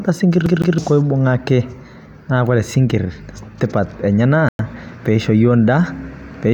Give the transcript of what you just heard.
kadolitaa sinkirii oleng' loibung'akii naa koree sinkir tipat enyee naa peisho yoo ndaa